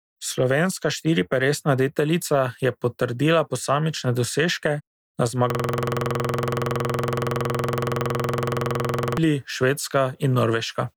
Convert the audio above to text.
Slovenska štiriperesna deteljica je potrdila posamične dosežke, na zmagovalnem velesili, Švedska in Norveška.